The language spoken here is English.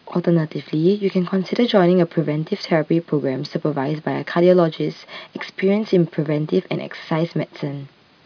alternatively you can consider joining a preventive therapy programme supervised by a cardiologist experienced in preventive and exercise medicine